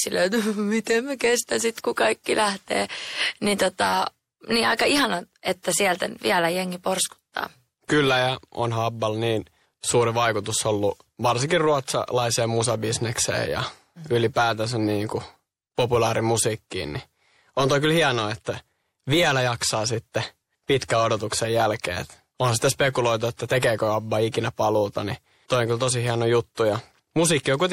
silleen, että miten mä kestän sit, kun kaikki lähtee. Niin tota, niin aika ihana, että sieltä vielä jengi porsku Kyllä ja on Habbal niin suuri vaikutus ollut varsinkin ruotsalaiseen musabisnekseen ja mm. ylipäätänsä niin kuin populaarimusiikkiin. Niin on toi kyllä hienoa, että vielä jaksaa sitten pitkän odotuksen jälkeen. Onhan on sitä spekuloitu, että tekeekö Abba ikinä paluuta, niin toi on kyllä tosi hieno juttu. Ja musiikki on